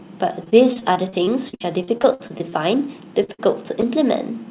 but these are the things which are difficult to define difficult to implement